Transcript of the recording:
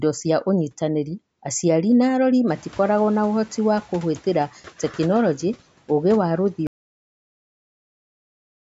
indo na ũnyitanĩri, aciari na arori matikoragwo na ũhoti wa kũhũthĩra Tekinoronjĩ, ũgĩ wa rũthiomi,